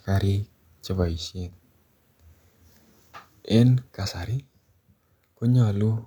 karik che boishen. En kasari konyoluu